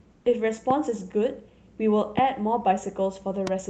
if response is good we will add more bicycles for the